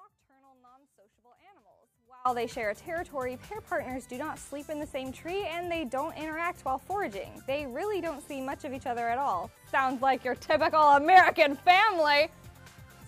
While they share a territory, pair partners do not sleep in the same tree and they don't interact while foraging. They really don't see much of each other at all. Sounds like your typical American family!